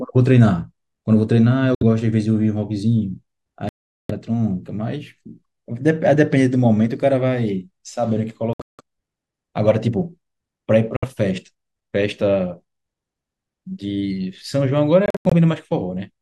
eu vou treinar. Quando eu vou treinar, eu gosto às vezes de ouvir um rockzinho, às eletrônica, mas dep- a depender do momento, o cara vai sabendo o que colocar. Agora, tipo, pra ir pra festa. Festa de São João agora combina mais com forró, né?